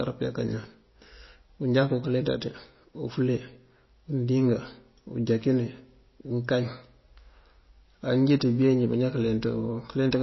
pëya kañan, unjakú kaleenţa ţí, ufule, unduŋa, ujakin wí, unkañ. Á injí ţíbeenjí manjá kaleenţ këleenţ